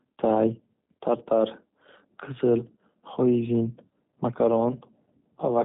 tay, tartar, qizil, xoezin, makaron,